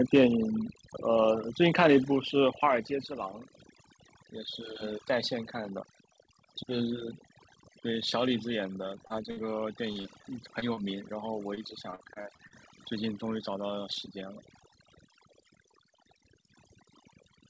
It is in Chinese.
电影，呃，最近看了一部是《华尔街之狼》，也是在线看的。就是对小李子演的，他这个电影一直很有名，然后我一直想看，最近终于找到了时间了。